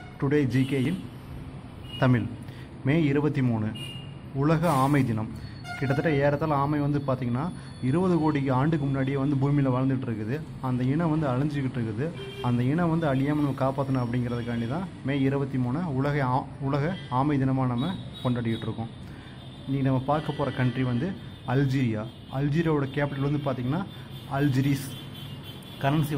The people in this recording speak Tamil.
டுடே ஜிகேயின் தமிழ் மே இருபத்தி மூணு உலக ஆமை தினம் கிட்டத்தட்ட ஏறத்தால் ஆமை வந்து பார்த்திங்கன்னா இருபது கோடிக்கு ஆண்டுக்கு முன்னாடியே வந்து பூமியில் வாழ்ந்துகிட்டு இருக்குது அந்த இனம் வந்து அழிஞ்சிக்கிட்டு இருக்குது அந்த இனம் வந்து அழியாமல் நம்ம காப்பாற்றணும் அப்படிங்கிறதுக்காண்டி தான் மே இருபத்தி மூணு உலக ஆ உலக ஆமை தினமாக நம்ம கொண்டாடிக்கிட்டு இருக்கோம் இன்றைக்கி நம்ம பார்க்க போகிற கண்ட்ரி வந்து அல்ஜீரியா அல்ஜீரியாவோட கேபிட்டல் வந்து பார்த்திங்கன்னா அல்ஜிரிஸ் கரன்சி